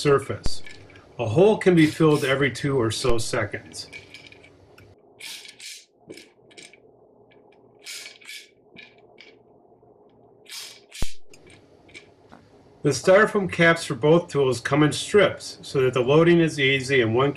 surface. A hole can be filled every two or so seconds. The styrofoam caps for both tools come in strips so that the loading is easy and one